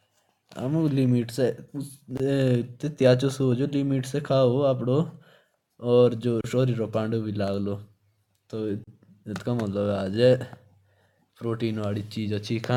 कुछ